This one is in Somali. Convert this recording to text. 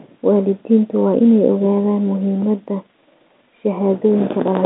Waalidiintu waa inay ogaadaan muhiimada shahaadooyinka